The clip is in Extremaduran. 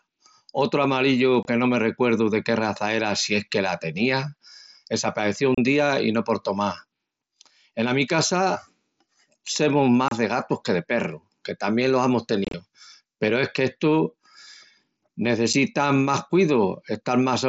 Otru amarillu que no me recuerdu de qué raza era, si es que la tenía, esapaeció un día i no portó más. Ena mi casa semus más de gatus que de perrus, que tamién los amus teníu, peru es que estus necessitan más cuidus, estal más